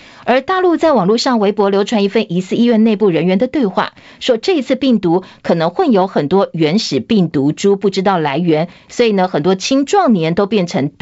而大陆在网络上微博流传一份疑似医院内部人员的对话，说这一次病毒可能混有很多原始病毒株，不知道来源，所以呢，很多青壮年都变成